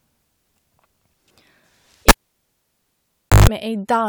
med ei